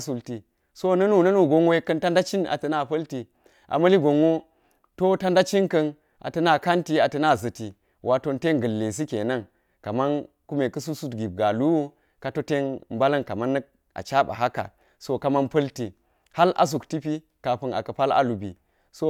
sulti, sa na̱ nu na̱ nu gonwu yekka̱n ta̱ ɗacin ata̱na palti, a ma̱li gonwo to ta̱ɗa̱cin ka̱n ata̱na̱ ka̱nti ata̱na̱ za̱ti wa̱to ten ga̱llesi kenan. Ka̱ma̱n kune ka̱ susut galuwu totet ba̱la̱n ka̱ma̱n acha̱ba̱ haka. So kamaan palti, har a suktipi kapan aka̱ pa̱l a lubi. So